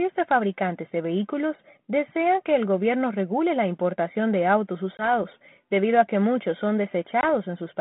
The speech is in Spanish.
de fabricantes de vehículos desean que el gobierno regule la importación de autos usados, debido a que muchos son desechados en sus